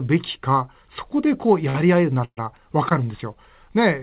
べきかそこでこうやり合えるなら分かるんですよ。ね、